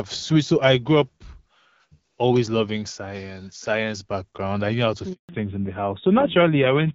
switched. So I grew up always loving science, science background. I knew how to mm. things in the house. So naturally, I went